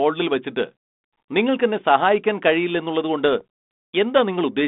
ഹോൾഡിൽ വച്ചിട്ട് നിങ്ങൾക്കെന്നെ സഹായിക്കാൻ കഴിയില്ലെന്നുള്ളതുകൊണ്ട് എന്താ നിങ്ങൾ